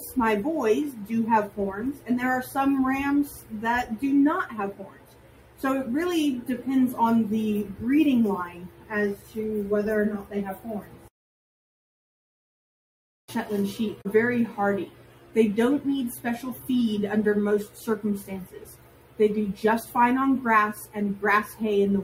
my boys, do have horns, and there are some rams that do not have horns. So it really depends on the breeding line as to whether or not they have horns. Shetland sheep are very hardy. They don't need special feed under most circumstances. They do just fine on grass and grass hay in the